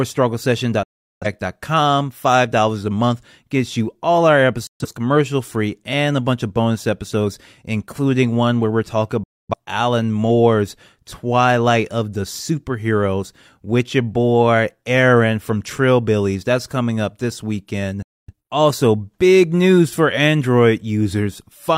strugglesession.substack.com. $5 a month gets you all our episodes commercial free and a bunch of bonus episodes, including one where we're talking Alan Moore's Twilight of the Superheroes with your boy Aaron from Trillbillies. That's coming up this weekend. Also, big news for Android users.